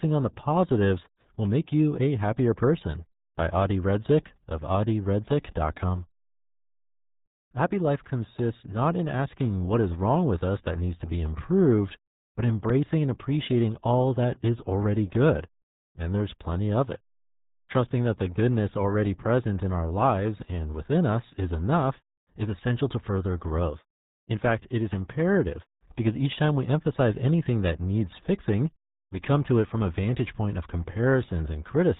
on the positives will make you a happier person by Adi Redzic of adiredzic.com. happy life consists not in asking what is wrong with us that needs to be improved, but embracing and appreciating all that is already good. And there's plenty of it. Trusting that the goodness already present in our lives and within us is enough is essential to further growth. In fact, it is imperative because each time we emphasize anything that needs fixing, we come to it from a vantage point of comparisons and